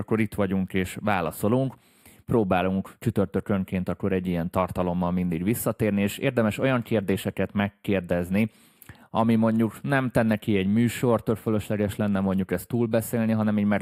akkor itt vagyunk és válaszolunk próbálunk csütörtökönként akkor egy ilyen tartalommal mindig visszatérni, és érdemes olyan kérdéseket megkérdezni, ami mondjuk nem tenne ki egy műsort, fölösleges lenne mondjuk ezt túlbeszélni, hanem így meg